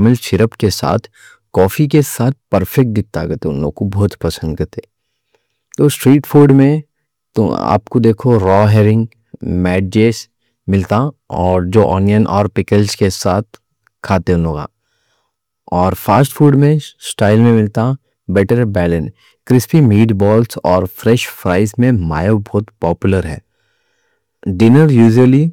شربت کے ساتھ۔ کافی کے ساتھ پرفیکٹ گتے، ان لوگوں کو بہت پسند گتے۔ اسٹریٹ فوڈ میں تو آپ کو دیکھو را ہیرنگ۔ میٹ جیسے ملتا ہے، اور جو آنین اور پکلز کے ساتھ کھاتے ان لوگا۔ اور فاسٹ فوڈ میں اسٹائل میں ملتا بٹر بالن، کرسپی میٹ بالز، اور فریش فرائز میں مایو بہت پاپولر ہے۔ ڈنر یوزولی